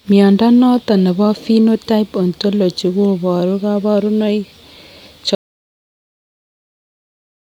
Mnyondo noton nebo Phenotype Ontology koboru kabarunaik